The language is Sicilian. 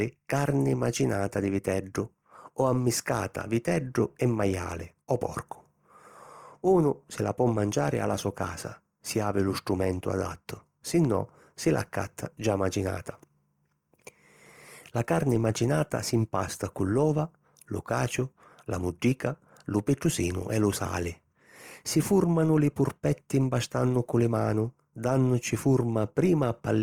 carni macinata di viteddu o ammiscata viteddu e maiali, o porcu. Unu si la po manciari a la so casa, si havi lu strumentu adattu, sinnò si l'accatta già macinata. La carni macinata s'impasta cu l'ova, lu caciu, la muddica, lu pitrusinu e lu sali. Si fùrmanu li purpetti mpastannu cu li manu, dànnuci furma prima a pallina